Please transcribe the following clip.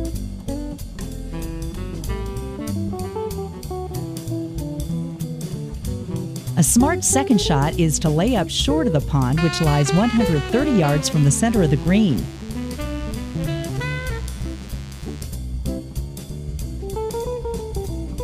A smart second shot is to lay up short of the pond, which lies 130 yards from the center of the green.